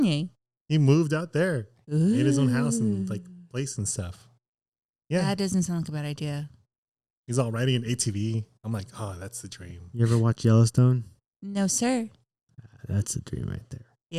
Kanye? He moved out there. Ooh. Made his own house and like place and stuff. Yeah. That doesn't sound like a bad idea. He's all riding an ATV. I'm like, oh, that's the dream. You ever watch Yellowstone? No, sir. Ah, that's a dream right there.